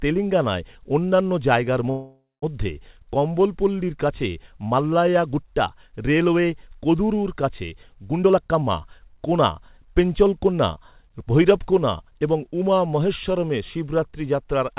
তেলেঙ্গানায় অন্যান্য জায়গার মধ্যে, কম্বলপল্লির কাছে মাল্লায়া গুট্টা, রেলওয়ে কোদুরুর কাছে গুন্ডলাকাম্মা কোনা, পেঞ্চলকোনা, ভৈরবকোনা এবং উমা মহেশ্বরমে শিবরাত্রি যাত্রার